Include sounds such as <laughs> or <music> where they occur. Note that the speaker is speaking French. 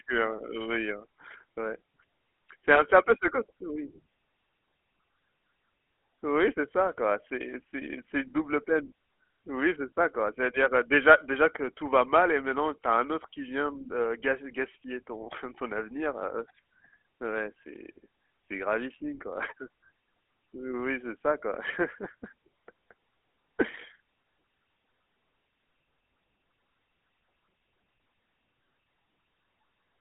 vécu. hein. Oui, hein. Ouais. C'est un, c'est un peu ce côté, oui, oui c'est ça, quoi. C'est c'est- c'est une double peine. Oui, c'est ça, quoi. C'est-à-dire, heu, déjà déjà que tout va mal et maintenant tu as un autre qui vient, heu, gas gaspiller ton <laughs> ton avenir, heu, ouais, c'est c'est gravissime, quoi. <laughs> Oui, c'est ça, quoi.